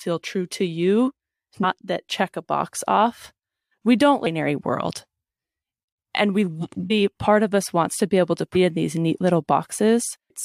feel true to you, not that check a box off. We don't binary world. And we really, part of us wants to be able to put in these neat little boxes. it's